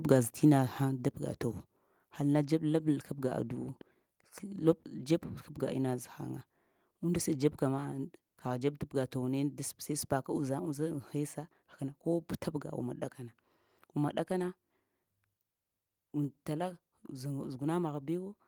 kabga zə tina hən tapga towo, nala dzeb kabga adu'u dzeb kabəga nna zə həŋa unda siɗ dzebka ma, ha dzeb təbga tuwne sai səpaka uzaŋ-uziŋ he tasa həkna tabəga umma kəɗakana umma ɗakana und-tala, zuguna maghbu-zuguna